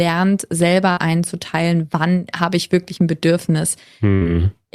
lernt selber einzuteilen, wann habe ich wirklich ein Bedürfnis. Mm.